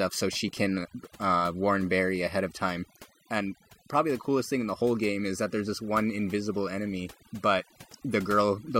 stuff so she can uh, warn Barry ahead of time. And probably the coolest thing in the whole game is that there's this one invisible enemy, but the girl, the